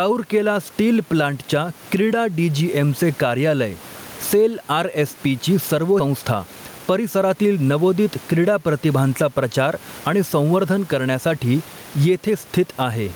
Rourkela steel प्लांटच्या क्रीडा डी.जी.एम.चे कार्यालय, सेल आर.एस.पी.ची सर्वोच्च संस्था, परिसरातील नवोदित क्रीडा प्रतिभांचा प्रचार आणि संवर्धन करण्यासाठी येथे स्थित आहे.